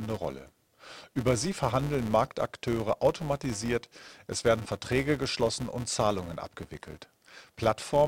Rolle. Über sie verhandeln Marktakteure automatisiert, es werden Verträge geschlossen und Zahlungen abgewickelt. Plattformen